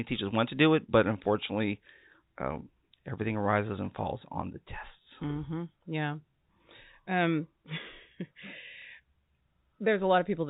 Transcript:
teachers want to do it, but unfortunately, um, everything arises and falls on the tests. Mm-hmm. Yeah. Um, there's a lot of people